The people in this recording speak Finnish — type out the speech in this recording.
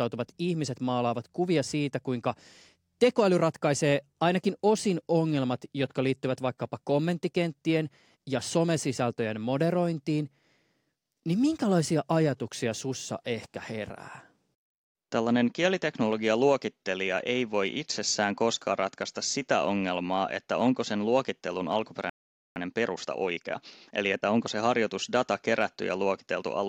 suhtautuvat ihmiset maalaavat kuvia siitä, kuinka tekoäly ratkaisee ainakin osin ongelmat, jotka liittyvät vaikkapa kommenttikenttien ja somesisältöjen moderointiin, niin minkälaisia ajatuksia sussa ehkä herää? Tällainen kieliteknologialuokittelija ei voi itsessään koskaan ratkaista sitä ongelmaa, että onko sen luokittelun alkuperäinen perusta oikea, eli että onko se harjoitusdata kerätty ja luokiteltu alun